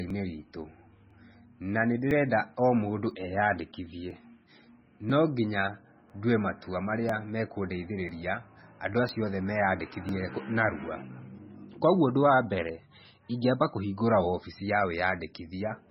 riitũ na nĩ ndĩrenda o mũndũ eandĩkithie, no nginya ndue matua marĩa mekũndeithĩrĩria andũ acio othe meandĩkithia narua. Kwoguo ũndũ wa mbere ingĩamba kũhingũra obici ya wĩandĩkithia,